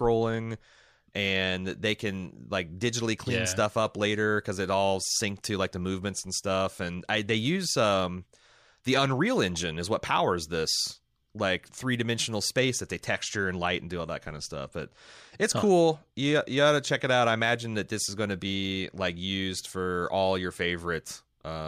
scrolling and they can like digitally clean yeah. stuff up later because it all syncs to like the movements and stuff. And I, they use um, the Unreal Engine is what powers this like three dimensional space that they texture and light and do all that kind of stuff. But it's huh. cool. You you ought to check it out. I imagine that this is going to be like used for all your favorite,